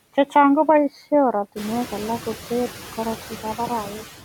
Chechang koboisin oratunwek alek koteren korotiik ab arawet.